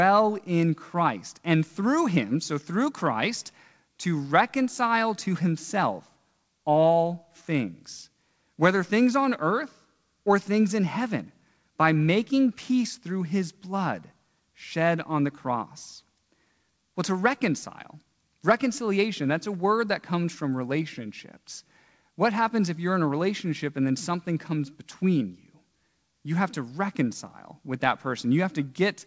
dwell in Christ, and through him, so through Christ, to reconcile to himself all things, whether things on earth or things in heaven by making peace through his blood shed on the cross. Well, to reconcile, reconciliation, that's a word that comes from relationships. What happens if you're in a relationship and then something comes between you? You have to reconcile with that person. You have to get